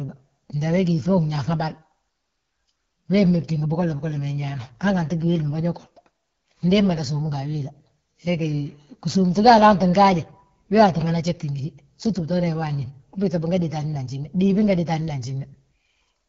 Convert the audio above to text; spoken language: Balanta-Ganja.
ba, nda he gí yíŧi ma húri yaa nhabal. Wee mébdi ngi bigolla, bigolla ma nyaana, hanganti giwél ba ñe golbà, nda ii mmada suumi nga awéla. He gí gisuumti ga alaante ngaade, wee wa tíngani ajeti ngi hi, sitú bitoona yaa wa anín. Unbiiŧa binga déta anín a njiŋne, diibi nge déti anín ajiŋne,